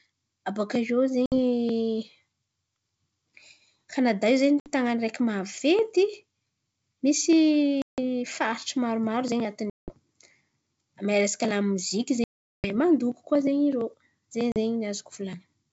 Abôkaiô zen̈y Kanada io zen̈y tan̈àna araiky maventy misy faritry maromaro zen̈y an̈atiny Mahay resaka lamoziky zen̈y Mahay mandoky koa zen̈y irô. Ze zen̈y azoko volan̈iny.